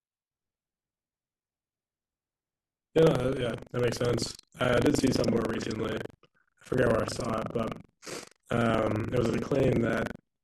Yeah, no, yeah, that makes sense. I did see somewhere recently I forget where I saw it, but um, it was a claim that